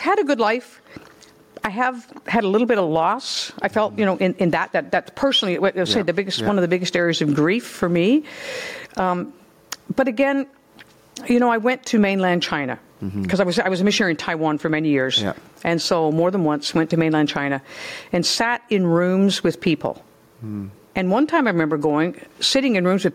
had a good life. I have had a little bit of loss. I felt, mm-hmm. you know, in, in that that that personally, I would yeah. say the biggest yeah. one of the biggest areas of grief for me. Um, but again, you know, I went to mainland China because mm-hmm. I was I was a missionary in Taiwan for many years, yeah. and so more than once went to mainland China, and sat in rooms with people. Mm. And one time I remember going sitting in rooms with